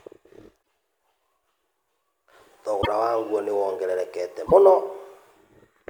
Thogora wa nguo nĩ wongererekete mũno.